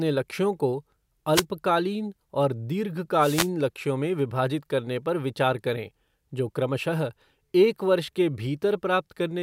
लक्ष्यों को अल्पकालीन और दीर्घकालीन लक्ष्यों में विभाजित करने पर विचार करें, जो क्रमशः एक वर्ष के भीतर प्राप्त करने